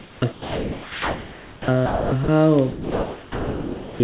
okay uhh how